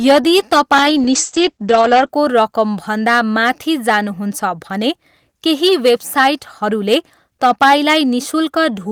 यदि तपाईँ निश्चित डलरको रकमभन्दा माथि जानुहुन्छ भने केही वेबसाइटहरूले तपाईँलाई निःशुल्क